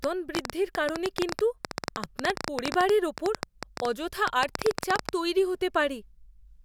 বৃদ্ধির কারণে কিন্তু আপনার পরিবারের ওপর অযথা আর্থিক চাপ তৈরি হতে পারে।